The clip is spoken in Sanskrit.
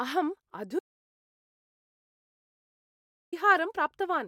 अहं अधुनैव परिहारं प्राप्तवान्।